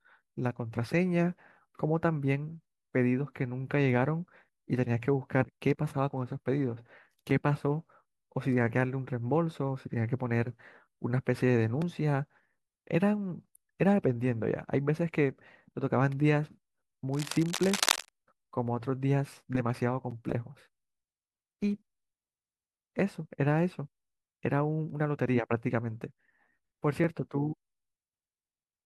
la contraseña, como también pedidos que nunca llegaron y tenías que buscar qué pasaba con esos pedidos, qué pasó, o si tenía que darle un reembolso, o si tenía que poner una especie de denuncia. Eran, era dependiendo ya. Hay veces que me tocaban días muy simples, como otros días demasiado complejos. Y eso, era eso. Era un- una lotería prácticamente. Por cierto, ¿tú,